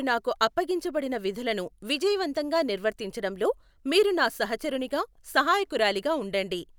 నాకు అప్పగించబడిన విధులను విజయవంతంగా నిర్వర్తించడంలో మీరు నా సహచరునిగా, సహాయకురాలిగా ఉండండి.